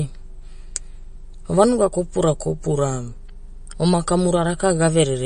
Vanuga kopurakopura raka ga verere